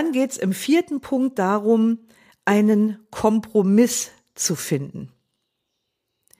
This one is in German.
dann geht es im vierten Punkt darum, einen Kompromiss zu finden.